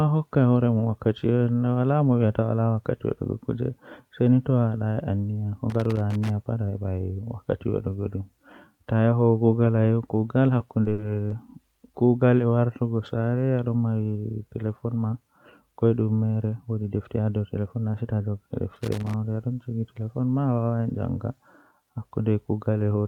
gertoode don nder layi colli, ngam kala ko collel mari fuu gertoode don mari hunde gotel on tan hollata gertogal gertogal wala fiira amma be bannin fu gertugal